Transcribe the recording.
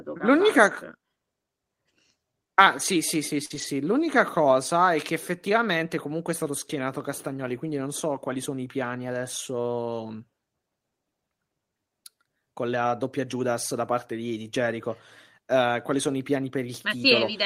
capace. L'unica Ah, sì, sì, sì, sì, sì. L'unica cosa è che effettivamente comunque è stato schienato Castagnoli, quindi non so quali sono i piani adesso mm, con la doppia Judas da parte di, di Jericho. Eh, quali sono i piani per il Ma titolo. Sì, è evidente,